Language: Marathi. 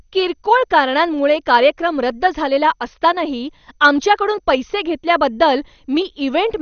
किरकोळ कारणांमुळे कार्यक्रम रद्द झालेला असतानाही आमच्याकडून पैसे घेतल्याबद्दल मी इव्हेंट